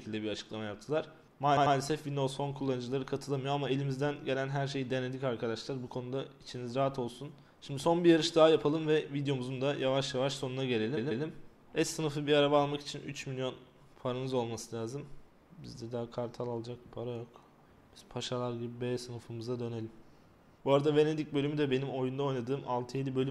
şekilde bir açıklama yaptılar. Maalesef Windows Phone kullanıcıları katılamıyor ama elimizden gelen her şeyi denedik arkadaşlar. Bu konuda içiniz rahat olsun. Şimdi son bir yarış daha yapalım ve videomuzun da yavaş yavaş sonuna gelelim. S sınıfı bir araba almak için 3 milyon paranız olması lazım. Bizde daha kartal alacak para yok. Biz paşalar gibi B sınıfımıza dönelim. Bu arada Venedik bölümü de benim oyunda oynadığım 6-7 bölüm